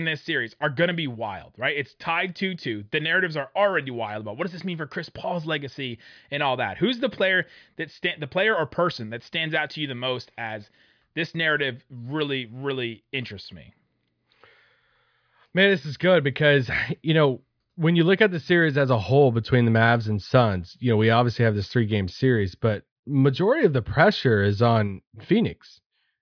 this series are going to be wild, right? It's tied 2 2. The narratives are already wild about what does this mean for Chris Paul's legacy and all that. Who's the player that the player or person that stands out to you the most as this narrative really, really interests me? Man, this is good because, you know, when you look at the series as a whole between the Mavs and Suns, you know, we obviously have this three game series, but majority of the pressure is on Phoenix.